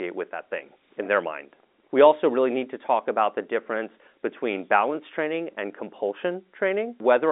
with that thing in their mind. We also really need to talk about the difference between balance training and compulsion training, whether